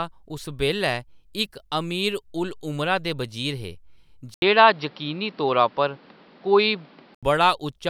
उस बेल्लै इक अमीर-उल-उमरा दे बजीर हे, जेह्‌‌ड़ा यकीनी तौरा पर कोई बड़ा उच्चा